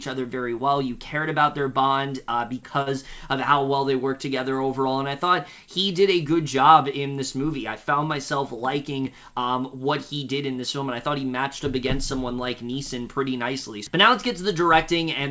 each other very well. You cared about their bond uh, because of how well they worked together overall, and I thought he did a good job in this movie. I found myself liking um, what he did in this film, and I thought he matched up against someone like Neeson pretty nicely. But now let's get to the directing and